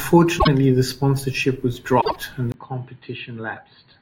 Unfortunately the sponsorship was dropped and the competition lapsed.